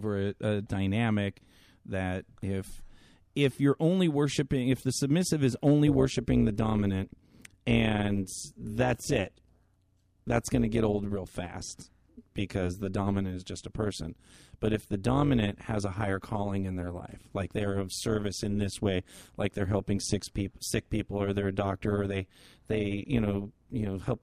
or a, a dynamic that if if you're only worshiping if the submissive is only worshiping the dominant and that's it that's going to get old real fast because the dominant is just a person. But if the dominant has a higher calling in their life, like they are of service in this way, like they're helping six people, sick people, or they're a doctor, or they they you know you know help